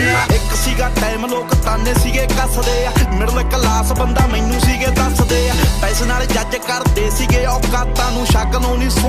ਸੀਗਾ ਟਾਈਮ ਲੋਕ ਤਾਨੇ ਸੀਗੇ ਕੱਸਦੇ ਆ ਮਿਡਲ ਕਲਾਸ ਬੰਦਾ ਮੈਨੂੰ ਸੀਗੇ ਦੱਸਦੇ ਆ ਪੈਸੇ ਨਾਲ ਜੱਜ ਕਰਦੇ ਸੀਗੇ ਔਕਾਤਾਂ ਨੂੰ ਸ਼ੱਕ ਨੂੰ ਨਹੀਂ ਸੋਣਾ